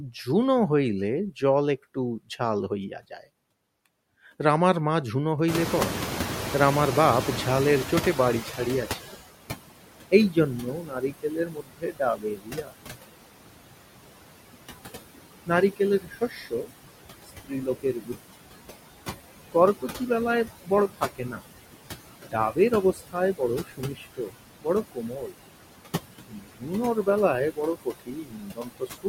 ঝুনো হইলে জল একটু ঝাল হইয়া যায় রামার মা ঝুনো হইলে পর রামার বাপ ঝালের চোটে বাড়ি ছাড়িয়াছিল এই জন্য নারিকেলের মধ্যে ডাবেরই আদর নারিকেলের শস্য স্ত্রীলোকের বুদ্ধি করকচি বেলায় বড় থাকে না ডাবের অবস্থায় বড় সুমিষ্ট বড় কোমল ঝুনোর বেলায় বড় কঠিন দন্ত সুট